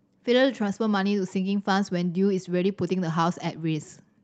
failure to transfer money to sinking funds when due is really putting the house at risk